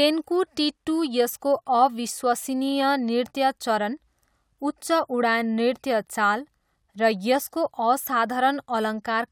तेन्कुटिट्टू यसको अविश्वसनीय नृत्य चरण, उच्च उडान नृत्य चाल र यसको असाधारण अलङ्कारका